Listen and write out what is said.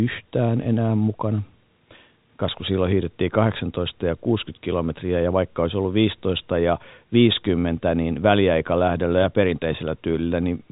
yhtään enää mukana – silloin hiihdettiin 18 ja 60 kilometriä ja vaikka olisi ollut 15 ja 50, niin väliaika ja perinteisellä tyylillä, niin